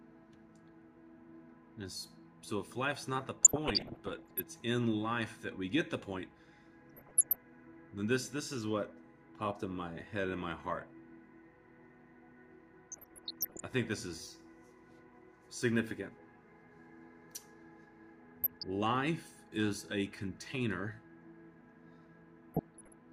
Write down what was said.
It's, so if life's not the point, but it's in life that we get the point, then this this is what popped in my head and my heart. I think this is significant. Life is a container